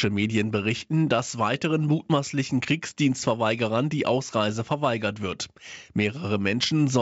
Medien berichten, dass weiteren mutmaßlichen Kriegsdienstverweigerern die Ausreise verweigert wird. Mehrere Menschen sollen